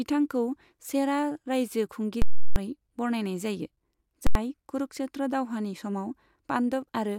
बिथांखौ चेरा रायजो खुंगिरि महरै बरनायनाय जायो, जाय कुरुक्षेत्र दावहानि समाव पान्डब आरो